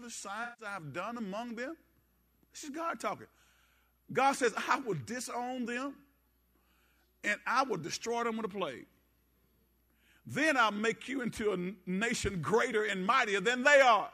signs I've done among them? This is God talking. God says, I will disown them and I will destroy them with a plague. Then I'll make you into a nation greater and mightier than they are.